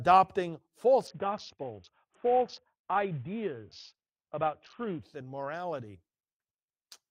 adopting false gospels, false ideas about truth and morality,